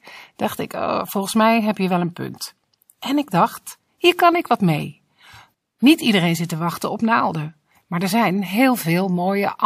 Dacht ik: oh, Volgens mij heb je wel een punt. En ik dacht: Hier kan ik wat mee. Niet iedereen zit te wachten op naalden. Maar er zijn heel veel mooie